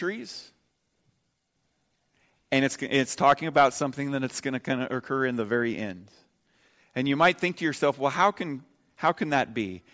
centuries. And it's, it's talking about something that it's going to occur in the very end. And you might think to yourself, well, how can, how can that be?